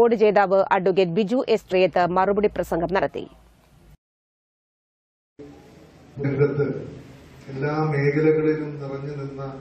award ജേതാവ് advocate Biju S Cheriyath മറുപടി പ്രസംഗം നടത്തി എല്ലാ മേഖലകളിലും നിറഞ്ഞു നിന്ന